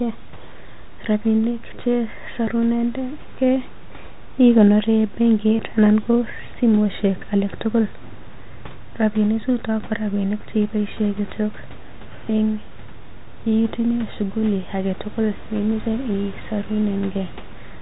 Rabinik chesorunengei igonori en bengit anan ko simoishek alak tugul. Rabinichuto ko rabinik che iboisien kityo en itinye shughuli agetugul nemoche isorunenge